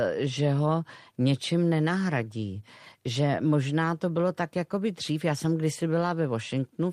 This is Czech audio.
že ho něčím nenahradí. Že možná to bylo tak jako by dřív. Já jsem kdysi byla ve Washingtonu